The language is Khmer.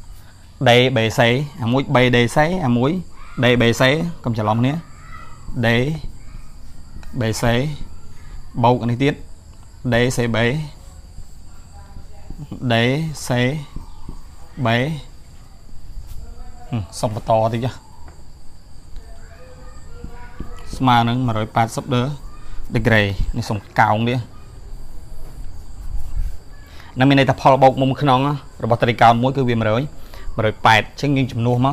D BC អាមួយ 3DC អាមួយ D BC កុំច្រឡំគ្នា D BC បូកនេះទៀត D CB D C B សុំបន្តតិចចាស្មើនឹង180 degree នេះសុំកោងនេះណាមានន័យថាផលបោកមុំក្នុងរបស់ត្រីកោណមួយគឺវា100 180ចឹងយើងជំនួសម